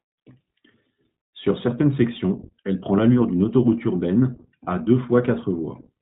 Sur certaines sections, elle prend l'allure d'une autoroute urbaine à deux fois quatre voies.